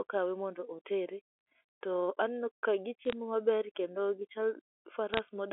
kawe mondo otere, to aneno ka gichiemo maber kendo gichal faras